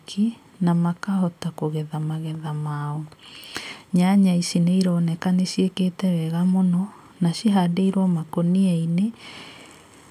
na makahota kũgetha magetha mao. Nyanya ici nĩironeka nĩciĩkĩte wega mũno, na cihandĩirwo makũnia-inĩ,